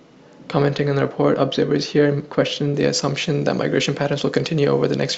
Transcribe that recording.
commenting on the report observers here questioned the assumption that migration patterns will continue over the next